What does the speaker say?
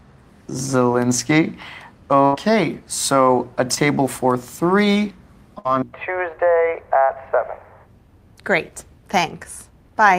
Zielinski. Okay, so a table for three on Tuesday at 7. Great, thanks. Bye.